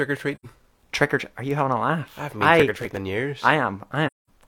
trick or treating? Trick or are you having a laugh? I haven't been trick or treating in years. I am. I